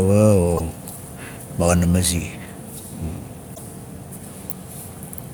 aawa o ma xana mazi